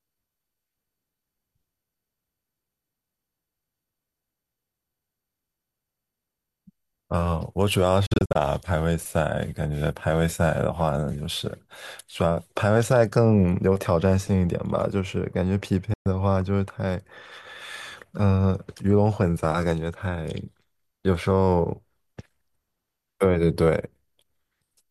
嗯，我主要是打排位赛，感觉排位赛的话呢，就是主要排位赛更有挑战性一点吧，就是感觉匹配的话就是太，嗯、鱼龙混杂，感觉太，有时候，对对对，